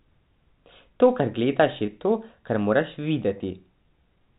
To, kar gledaš, je to, kar moraš videti.